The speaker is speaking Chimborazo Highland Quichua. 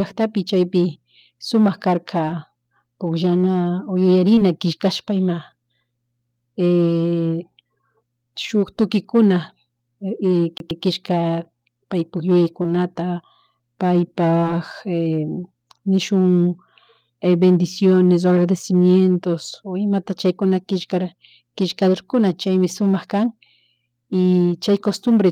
llacktapi, chaypi sumak karka pullana, yuyarina o kishkashpa ima shuk tukuykuna killka paypuk yuyaykunata paypag bendisiones o agradecimientos o imata chyakuna killkara kisllkadorkuna chaymi sumak kan y chay costumbres